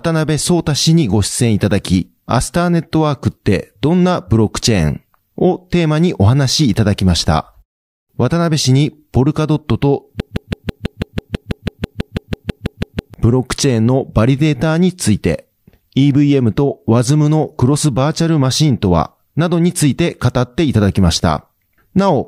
辺聡太氏にご出演いただき、アスターネットワークってどんなブロックチェーンをテーマにお話しいただきました。渡辺氏にポルカドットとブロックチェーンのバリデーターについて、EVM と WASM のクロスバーチャルマシンとは、などについて語っていただきました。なお、